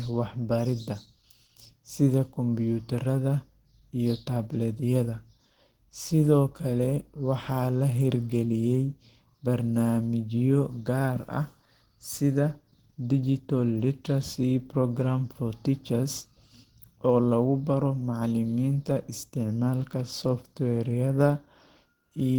waxbaridda, sida kombiyuutarada iyo tablet-yada. Sidoo kale, waxaa la hirgeliyay barnaamijyo gaar ah sida “Digital Literacy Program for Teachers” oo lagu baro macalimiinta isticmaalka software-yada